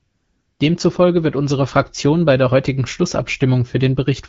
Demzufolge wird unsere Fraktion bei der heutigen Schlussabstimmung für den Bericht